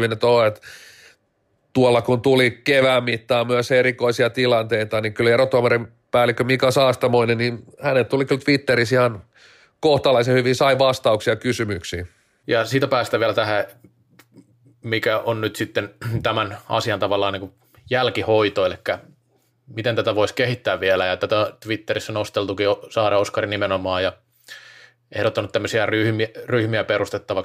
tuo, että tuolla kun tuli kevään mittaan myös erikoisia tilanteita, niin kyllä erotuomarin päällikkö Mika Saastamoinen, niin hänet tuli kyllä Twitterissä ihan kohtalaisen hyvin, sai vastauksia kysymyksiin. Ja siitä päästä vielä tähän, mikä on nyt sitten tämän asian tavallaan niin kuin jälkihoito, eli miten tätä voisi kehittää vielä, ja tätä Twitterissä nosteltukin Saara Oskari nimenomaan, ja ehdottanut tämmöisiä ryhmiä, ryhmiä perustettavaksi,